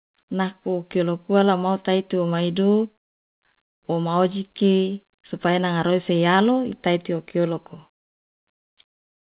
Nako okilokua la mau taiti woma idu woma ojiki supaya nanga roese ialo itaiti wo kioloko.